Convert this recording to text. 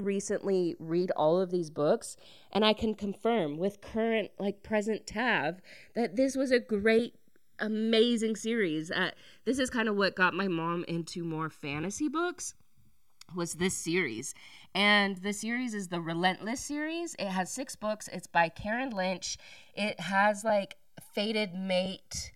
recently read all of these books and i can confirm with current like present tav that this was a great amazing series. Uh, this is kind of what got my mom into more fantasy books was this series. And the series is the Relentless series. It has six books. It's by Karen Lynch. It has like Fated Mate,